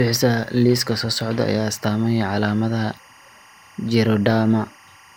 bixisaa liiska soo socda ee astaamaha iyo calaamadaha Geroderma